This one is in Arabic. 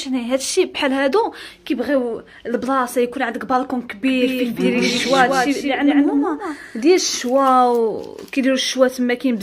هنا الشيء بحال هادو كيبغيو البلاصه يكون عندك بالكون كبير فين ديري الشوا هادشي اللي عندهم هما ديال الشوا وكيديروا الشوا تما كاين